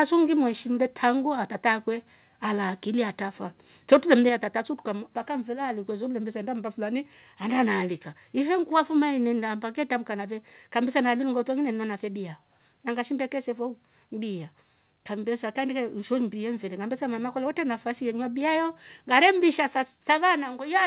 su nginaishile taangu atata akwe ala akili atrafa tro tulemlolya tata su mpaka mfele aalikwe so tulembesa enda mmba fulani and aneaalika ife niku wafuma waamba ngitrambuka nafe nalii nngoto nimenywa nafe bia naga shi umbeke se fo nbiaa kambesa kaindika nsho mbie mfele ngabesa mama kolya wetre nafasi yenywa bia yongare mlisha saa sava anagwe iyo